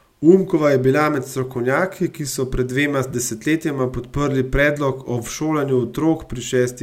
Umkova je bila med strokovnjaki, ki so pred dvema desetletjema podprli predlog o všolanju otrok pri šestih